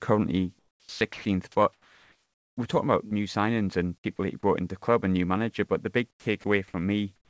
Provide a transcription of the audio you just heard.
currently 16th. But we're talking about new signings and people that you brought into the club and new manager. But the big takeaway for me